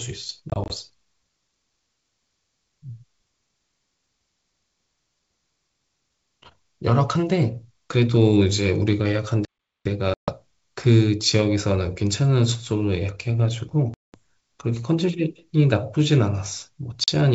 수 있어. 라오스. 열악한데 그래도 이제 우리가 예약한 데가 그 지역에서는 괜찮은 숙소로 예약해가지고 그렇게 컨디션이 나쁘진 않았어. 뭐 치안